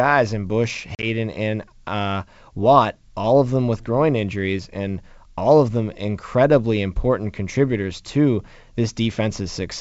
guys in Bush, Haden, and uh, Watt, all of them with groin injuries, and all of them incredibly important contributors to this defense's success.